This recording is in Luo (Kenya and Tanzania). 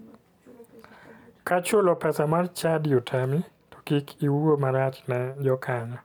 Ka chulo pesa mar chadi otami to kik iwuo marach ne jokanyo.